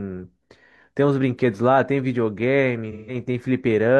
Tem uns brinquedos lá, tem videogame, tem fliperama,